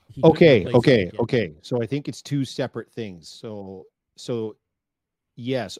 he okay. Okay. Okay. So I think it's two separate things. So so, yes,